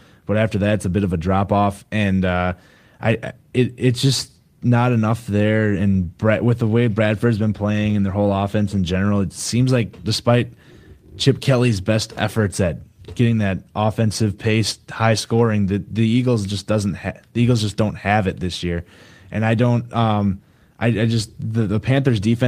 but after that it's a bit of a drop off, and uh, I it it's just not enough there. And Brett with the way Bradford's been playing and their whole offense in general, it seems like despite Chip Kelly's best efforts at getting that offensive pace, high scoring, the the Eagles just doesn't ha- the Eagles just don't have it this year, and I don't. Um, I, I just the, the Panthers defense